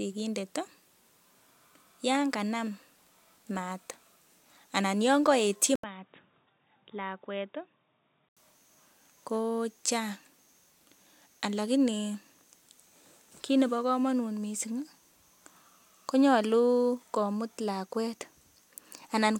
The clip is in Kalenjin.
sigindet ii yon kanam maat anan yon koetyi maat lakwet ko chang, anan kile kit nebo komonut mising, nyolu komut lakwet anan